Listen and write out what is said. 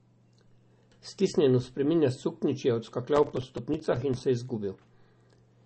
Stisnjen v spreminjast suknjič je odskakljal po stopnicah in se izgubil.